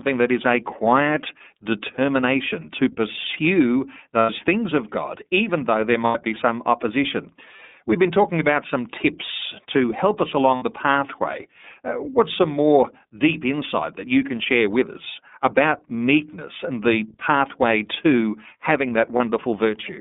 that is a quiet determination to pursue those things of God, even though there might be some opposition. We've been talking about some tips to help us along the pathway. Uh, what's some more deep insight that you can share with us about meekness and the pathway to having that wonderful virtue?